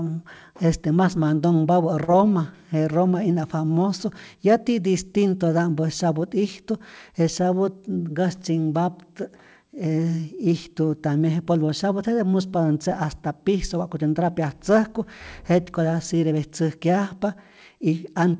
este mas mantonhpapä roma, je roma'ijna famoso, yäti distintota'mpä syaput ijtu, je syapu't nkastzinhpaptä e ijtu tambien je polvo syaput, jete muspatä ntze' hasta piso, wa'kutä ntrapeatzäjku jetkyota sirvetzäjkyajpa, y